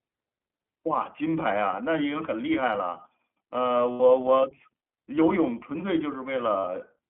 哇，金牌啊，那已经很厉害了。呃，我我游泳纯粹就是为了